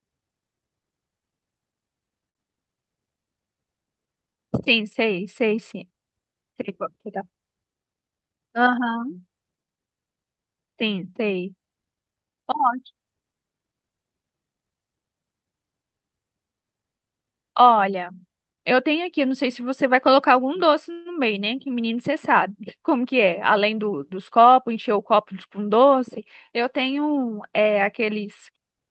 Sim, sei, sei, sim. Sei qual que você tá. Aham, sim, sei. Ótimo. Olha, eu tenho aqui, eu não sei se você vai colocar algum doce no meio, né? Que menino, você sabe como que é. Além do, dos copos, encher o copo de- com doce, eu tenho um, é, aqueles...